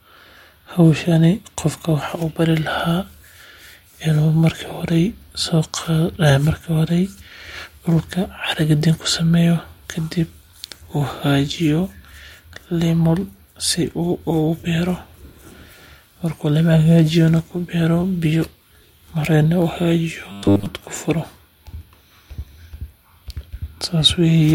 Howhsani qofka waxaan ubari lahaa inu marka hore dulka cara gadin kusameeyo kadib uu sameeyo lemal kadib uu beero kadib uu tubad kufuro saas waye.